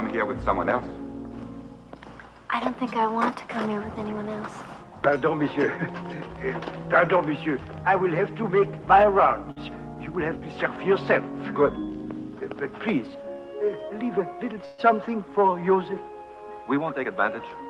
here with someone else. I don't think I want to come here with anyone else. Pardon, monsieur. Pardon, monsieur. I will have to make my rounds. You will have to serve yourself. Good. Uh, but please, uh, leave a little something for Joseph. We won't take advantage.